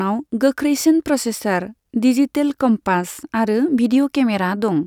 गोख्रैसिन processor, digital compass आरो video camera दं।